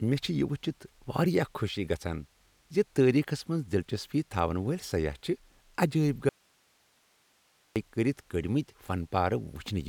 مے٘ چِھ یہِ وُچھِتھ وارِیاہ خوشی گژھان زِ تٲریخس منز دِلچسپی تھاون وٲلۍ سیاہ چھِ عجٲیب گھر كٔرِتھ كٔڈۍمٕتۍ فن پارٕ وُچھنہٕ